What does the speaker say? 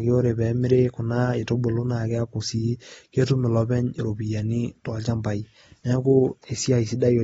ore pee emiri kuna aitubulu naa keaku sii ketum iloopeny iropiani tolchambai. Neaku esiai sidai